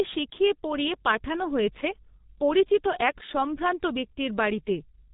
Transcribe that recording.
শিখিয়ে পড়িয়ে পাঠানো হয়েছে, পরিচিত এক সম্ভ্রান্ত ব্যক্তির বাড়িতে